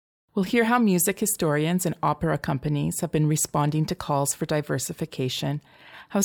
We'll hear how music historians and opera companies have been responding to calls for diversification, how